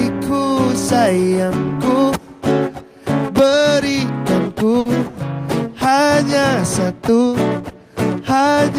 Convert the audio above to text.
sayangku Berikanku Hanya satu Hanya